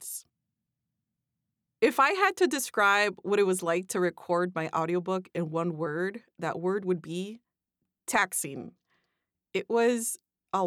If I had to describe what it was like to record my audiobook in one word, that word would be taxing. It was a